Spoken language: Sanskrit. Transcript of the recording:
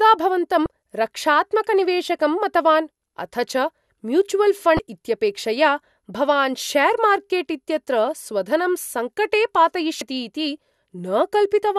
भवन्तं रक्षात्मकनिवेशकम् मतवान्, अथ च म्यूचुयल् ऴण्ड् इत्यपेक्षया भवान् शेर् मार्केट् इत्यत्र स्वधनं सङ्कटे पातयिष्यति इति न कल्पितवान्।